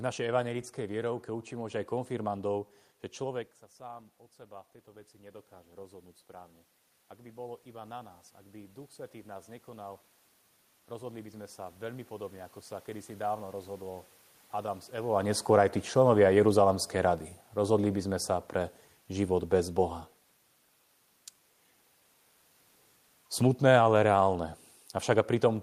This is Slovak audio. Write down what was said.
v našej evangelickej vierovke učíme už aj konfirmandov, že človek sa sám od seba v tejto veci nedokáže rozhodnúť správne. Ak by bolo iba na nás, ak by Duch Svetý v nás nekonal, rozhodli by sme sa veľmi podobne, ako sa kedysi dávno rozhodlo Adam s Evo a neskôr aj tí členovia Jeruzalemskej rady. Rozhodli by sme sa pre život bez Boha. Smutné, ale reálne. Avšak a pri to,